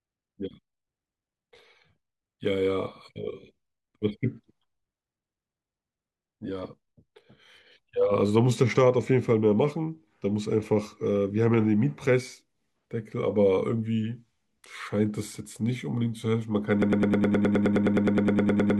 Ja, ja, ja. äh, aber es gibt, ja, ja, also da muss der Staat auf jeden Fall mehr machen. Da muss einfach, äh, wir haben ja den Mietpreisdeckel, aber irgendwie scheint das jetzt nicht unbedingt zu helfen. Man kann